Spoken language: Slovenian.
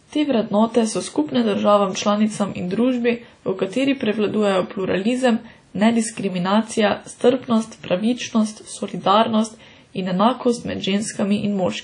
Te vrednote so skupne državam članicam in družbi, v kateri prevladujejo pluralizem, nediskriminacija, strpnost, pravičnost, solidarnost in enakost med ženskami in